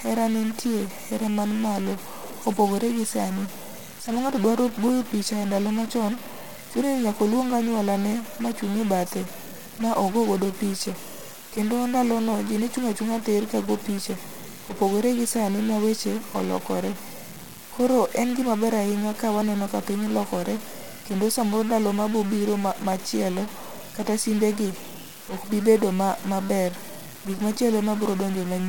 hera nentie hera man malo opogore gi sani. Sama ng'ato dwaro goyo picha e ndalo machon, chune ni nyaka oluong anyuolane machung' e bathe ma ogo godo picha. Kendo ndalono ji ne chung' achung'a tir kago picha, opogore gi sani ma weche olokore. Koro en gima ber ahinya ka waneno ka piny lokore kendo samoro sama bobiro machielo kata simbe gi ok bibedo ma maber, gik machielo ema bro donjo manyien